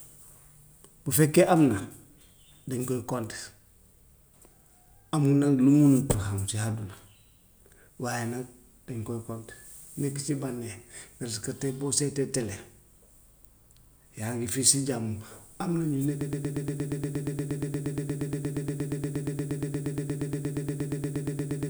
bu fekkee am na dañ koy compter, am na lu ñuy mun ti xam ci àdduna waaye nag dañ koy compter. Nekk ci bànneex presque tey boo seetee tele yaa ngi fii si jàmm, am na ñu nekk ñu